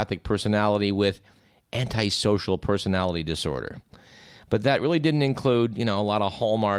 personality with antisocial personality disorder. But that really didn't include, you know, a lot of hallmark